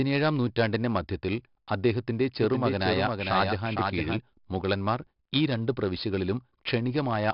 പതിനേഴാം നൂറ്റാണ്ടിന്റെ മധ്യത്തിൽ അദ്ദേഹത്തിന്റെ ചെറുമകനായ ഷാജഹാന്റെ കീഴിൽ മുഗളന്മാർ ഈ രണ്ട് പ്രവിശ്യകളിലും ക്ഷണികമായ